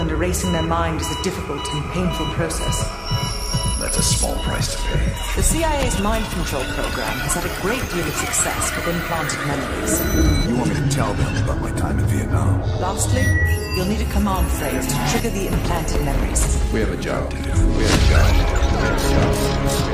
and erasing their mind is a difficult and painful process. That's a small price to pay. The CIA's mind control program has had a great deal of success with implanted memories. You want me to tell them about my time in Vietnam? Lastly, you'll need a command phrase to trigger the implanted memories. We have a job to do. We have a job to do